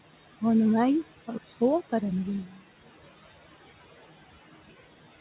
Ordner meg, og så tar jeg en runde igjen inn til soverommet til